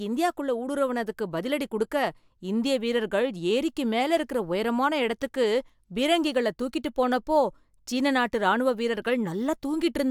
இந்தியாக்குள்ள ஊடுருவுனதுக்கு பதிலடி கொடுக்க, இந்திய வீரர்கள் ஏரிக்கு மேல இருக்குற உயரமான இடத்துக்கு பீரங்கிகளை தூக்கிட்டு போனப்போ சீன நாட்டு ராணுவ வீரர்கள் நல்லா தூங்கிட்டு